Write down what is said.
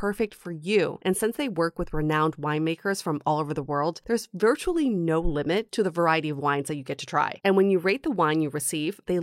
perfect for you. And since they work with renowned winemakers from all over the world, there's virtually no limit to the variety of wines wines that you get to try. And when you rate the wine you receive, they